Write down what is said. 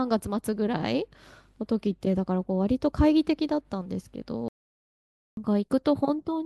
月末ぐらいの時って、だからこう、割と懐疑的だったんですけど、んか行くと本当